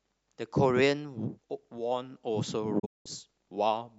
the Korean won also rose while